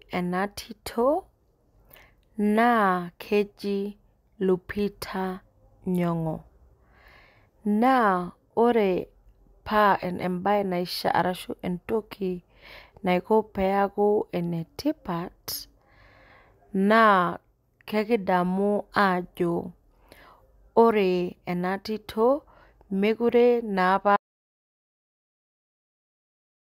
enatito na keji lupita nyongo na ore paa entoki naiko peaku enetipat na ekidamu ajo ore enatito mekute apa